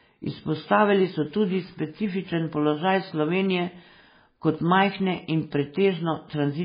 Izpostavili so tudi specifičen položaj Slovenije kot majhne in pretežno